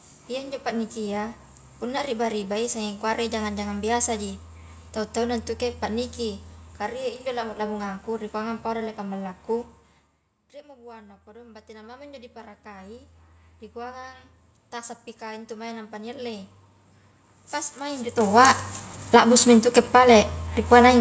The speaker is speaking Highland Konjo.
iya njo pa nikia punna ribba-ribba i sanging kuarae jangang-jangang biasaji tau-tauna ntuke pa niki, ka rie injo lamo-lamongangku ri kuangang pao ri dallekang ballakku, riemo buana kodong batena mao njo diparakai rikuangang tasappi ka intu mange nampa ni allei, pas maing ri toa labbusumi ntuke pale rikua nai